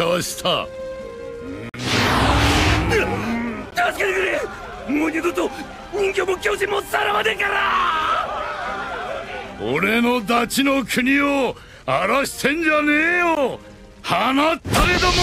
わした助けてくれもう二度と人魚も巨人もさらわねえから俺のダチの国を荒らしてんじゃねえよ放ったれどもが